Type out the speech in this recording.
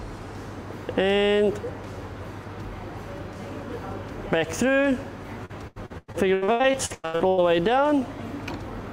and back through, figure of eight, slide it all the way down